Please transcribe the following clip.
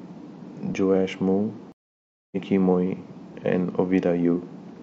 Joash Moo Nicky Moey and Ovidia Yu